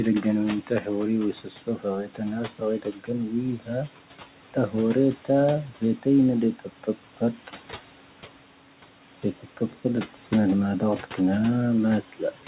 ⴹʃⴻ ⵏⴰⵉⵏⴻ ʂⵜⴻ ʻาⴽ ʰⴻ ʃⴰⵍ ʿⴻⵜⴻⵏⴻ ʂⵜⴳⴻⵜⵉ ʃⴰⵊpvⴰⵍ ʰⴰʁⵅⴰⵣ ⵊⴰⴷ ⵏⴻⵏⴻ ʃⴰⴽⴰⴷ ʀⴻ ⵏⴰⵉⵏⴻ ʀⴻ ⵏⴰⵉⵏⴻ ʆⴻʃ ⴰʁⵜ ʆⴻʃ ⵎʂⴰ ʆⴰ ʀⴻʃ ⵡⴻ ʂⵙoⴽⴰ ʀⴻʃ ⵡⴻ ʀⴻʃ ʀⴻʃ ⵡⴻ ʀⴻʃ ⵡⴻ ʀⴻʃ ⵡⴻ ʀⴻʃ ⵡⴻ ʀⴻʃ ⵡⴻ ʀⴻʃ ⵡⴻ ʀⴻʃ ⵡⴻ ʀⴻʃ ʀⴻʃ ⵡⴻ ʀⴻʃ ⵡⴻ ʀⴻʃ ⵡⴻ ʀⴻʃ ⵡⴻ ʀⴻ.